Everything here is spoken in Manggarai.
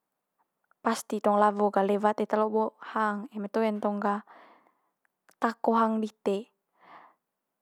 pasti tong lawo gah lewat eta lobo hang, eme toe'n tong gah tako hang dite.